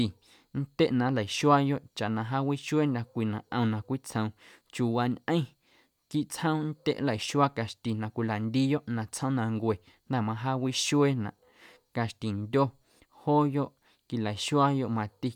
nntyeꞌ na nlaxuaayoꞌ chaꞌ na jaawixueeⁿdyo̱ chaꞌ na ꞌom na cwitsjoom chiuuwaañꞌeⁿ quiiꞌ tsjoom nntyeꞌ nlaxuaa caxti na cwilandiiyoꞌ na tsjoomnancue jnda̱ majaawixueenaꞌ caxtindyo jooyoꞌ mati quilaxuaayoꞌ mati